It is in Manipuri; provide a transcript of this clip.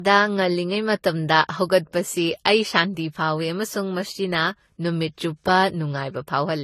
ꯉꯜꯂꯤꯉꯩ ꯃꯇꯝꯗ ꯍꯧꯒꯠꯄꯁꯤ ꯑꯩ ꯁꯥꯟꯇꯤ ꯐꯥꯎꯏ ꯑꯃꯁꯨꯡ ꯃꯁꯤꯅ ꯅꯨꯃꯤꯠ ꯆꯨꯞꯄ ꯅꯨꯡꯉꯥꯏꯕ ꯐꯥꯎꯍꯜꯂꯤ